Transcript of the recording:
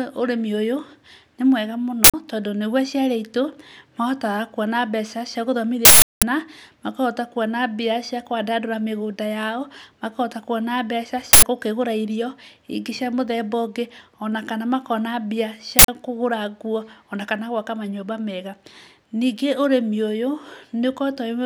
ũrĩmi ũyũ nĩ mwega mũno tondũ nĩguo aciari aitũ mahotaga kuona mbeca cia gũthomithia ciana, makahota kuona mbia cia kũandandũra mĩgũnda yao, makahota kuona mbeca cia gũkĩgũra irio ingĩ cia mũthemba ũngĩ ona kana makona mbia cia kũgũra nguo ona kana gũaka manyũmba mega. Ningĩ ũrĩmi ũyũ nĩ ũkoretwo